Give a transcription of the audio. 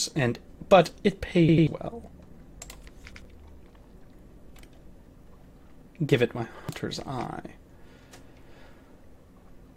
and but it pays well. Give it my hunter's eye.